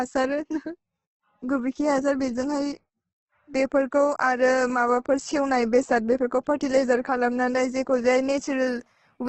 हसरत् न। गुबर्कि हसर् बे जन्ग् है। भेपर् को अर मव पर् स्यु न हि बेसद्। भेपर् को फेर्तिलिजेर् खलम् न न हि। जि को जन्ग् है नतुरल्